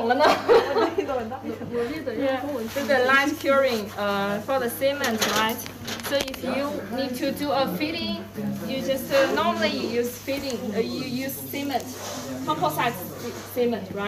了呢。yeah. the light curing uh, for the cement, right? So if you need to do a fitting, you just uh, normally use fitting, uh, you use cement, composite cement, right?